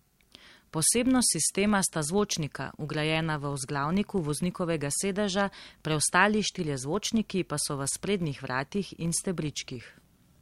Posebnost sistema sta zvočnika, vgrajena v vzglavniku voznikovega sedeža, preostali štirje zvočniki pa so v sprednjih vratih in stebričkih.